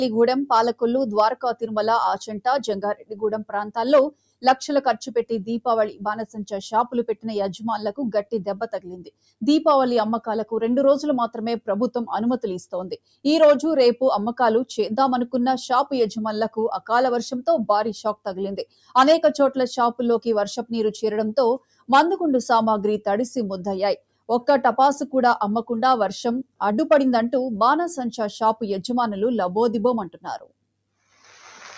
పాలకొల్లు ద్వారకా తిరుమల ఆచంట జంగారెడ్డిగూడెం ప్రాంతాల్లో లక్షల ఖర్చు పెట్టి దీపావళి బాణసంచ షాపులు పెట్టిన యజమానులకు గట్టి దెబ్బ తగిలింది దీపావళి అమ్మకాలకు రెండు రోజులు మాత్రమే ప్రభుత్వం అనుమతులు ఇస్తోంది ఈ రోజు రేపు అమ్మకాలు చేద్దామనుకున్న షాపు యజమానులకు అకాల వర్షంతో భారీ షాక్ తగిలింది అనేక చోట్ల షాపుల్లోకి వర్షపు నీరు చేరడంతో మందుకుండు సామాగ్రి తడిసి ముద్దయ్యాయి ఒక్క టపాసు కూడా అమ్మకుండా వర్షం అడ్డుపడిందంటూ బాణసంచా షాపు యజమానులు లబోదిబోమంటున్నారు